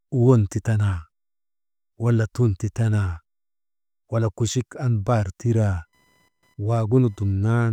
won ti tenaa wala tun ti tenaa, wala kuchik an baar tiara waagunu dumnan,